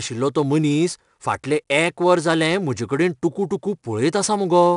आशिल्लो तो मनीस फाटलें एक वर जालें म्हजेकडेन टुकुटुकू पळयत आसा मगो.